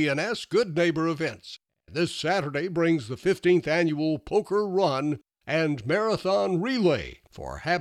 Good Neighbor events. This Saturday brings the 15th annual Poker Run and Marathon Relay for